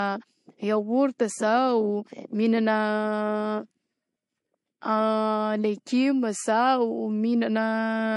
yaourt zaho mihignana an legioma zao mihignana a